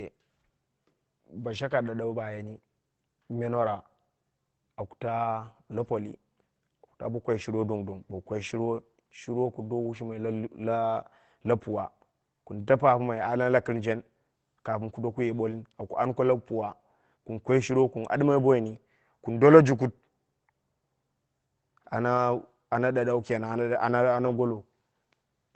bo shaka ɗaɗau ba yeni men wara aku ta lapoli ta bo koi shurwo dong dong, boku koi shurwo kun do wushɨmai la la puwa kun dape apomai ara lakɨrjen kafin ku doku ye bwalin aku anko lapuwa, kun koi shurwo kun admai boini, dolle jukut ana ana ɗaɗau kenan ana ana golo